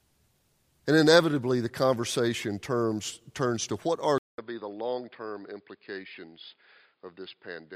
And inevitably, the conversation turns, turns to what are going to be the long term implications of this pandemic.